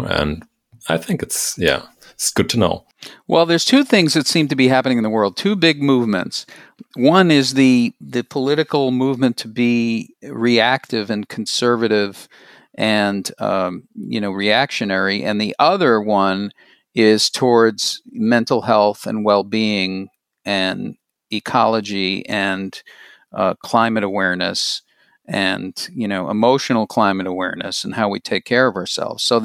And I think it's yeah, it's good to know. Well, there's two things that seem to be happening in the world, two big movements. One is the the political movement to be reactive and conservative, and um, you know reactionary, and the other one is towards mental health and well being and ecology and uh, climate awareness and you know emotional climate awareness and how we take care of ourselves so